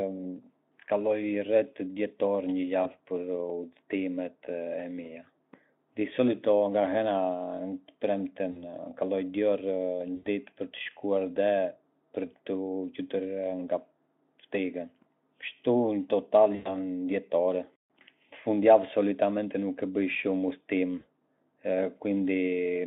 kaloj rreth dhjetë orë në javë për udhëtimet e mia. Zakonisht, nga e hëna në të premten, kaloj dy orë në ditë për të shkuar dhe për t'u kthyer nga puna, kështu që në total janë dhjetë orë. Në fundjavë, zakonisht nuk bëj shumë udhëtime, prandaj